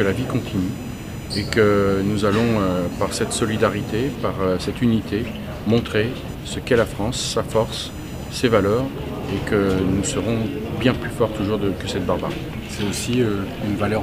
la vie continue et que nous allons, par cette solidarité, par cette unité, montrer ce qu'est la France, sa force, ses valeurs, et que nous serons bien plus fort toujours que cette barbare. C'est aussi euh, une valeur